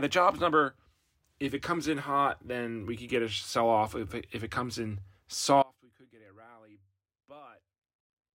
the jobs number, if it comes in hot, then we could get a sell off. If it, if it comes in soft,